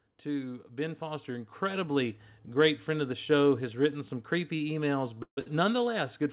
to Ben Foster, incredibly great friend of the show, has written some creepy emails, but nonetheless, good